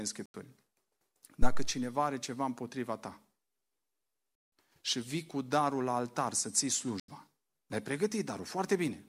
în Scripturi? Dacă cineva are ceva împotriva ta, și vii cu darul la altar să ții slujba. L-ai pregătit darul, foarte bine,